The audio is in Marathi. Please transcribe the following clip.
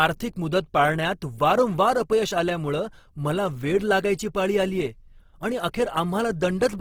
आर्थिक मुदत पाळण्यात वारंवार अपयश आल्यामुळं मला वेड लागायची पाळी आलीये आणि अखेर आम्हाला दंडच